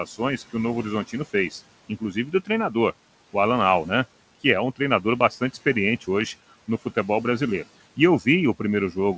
contratações que o Novo Horizontino fez, inclusive do treinador, o Alan Al, né? Que é um treinador bastante experiente hoje no futebol brasileiro. E eu vi o primeiro jogo